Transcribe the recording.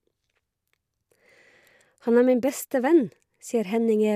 Han er min beste venn, sier Henning-Even